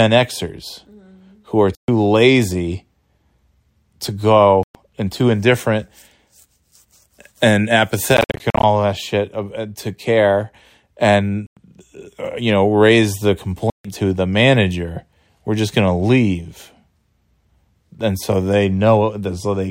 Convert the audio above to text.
Xers mm-hmm. who are too lazy to go and too indifferent and apathetic and all that shit uh, to care. And uh, you know, raise the complaint to the manager. We're just going to leave. And so they know, so they